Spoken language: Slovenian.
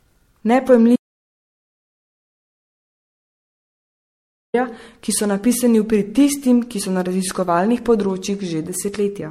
Nepojmljivi denarja, ki so napisani v prid tistim, ki so na raziskovalnih področjih že desetletja.